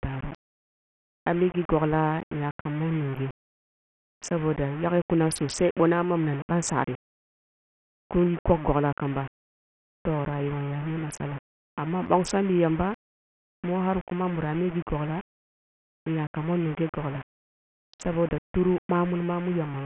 tarum a migi goglah inya ka mom nungeh, saboda yageh kunam sossai boh nama minam ni bansari kun gog goglah kam ba tog rayuwa yam ya mi masala, amma mbongsam bi yamba mu har nkuman muram a migi goglah in yaka mom nungeh go glah saboda through bamun mu yamba